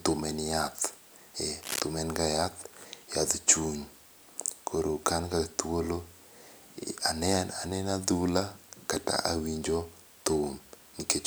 thum en yath, ee thum en ga yath, yadh chuny koro ka an ga thuolo aneno aneno adhula kata awinjo thum nikech